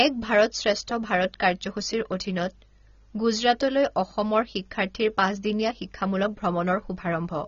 এক ভাৰত শ্ৰেষ্ঠ ভাৰত কাৰ্যসূচীৰ অধীনত গুজৰাটলৈ অসমৰ শিক্ষাৰ্থীৰ পাঁচদিনীয়া শিক্ষামূলক ভ্ৰমণৰ শুভাৰম্ভ